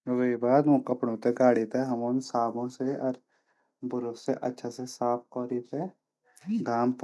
साफ कैरी घाम